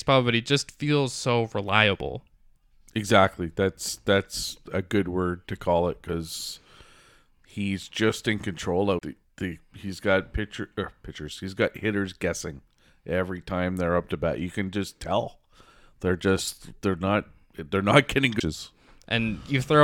baseball, but he just feels so reliable. Exactly. That's that's a good word to call it because he's just in control out the the he's got pitcher er, pitchers, he's got hitters guessing every time they're up to bat. You can just tell they're just they're not they're not getting good pitches. And you throw